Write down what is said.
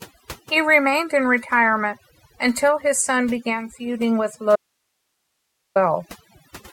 He remained in retirement until his son began feuding with Los well.